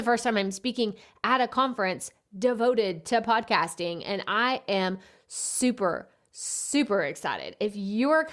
first time I'm speaking at a conference devoted to podcasting and I am super super excited. If you're